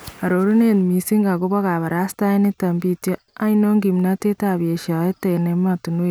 Arorunet missing akobo kabrastaet niton bityo , ainon kimnatetab yeshaeet en emotunwek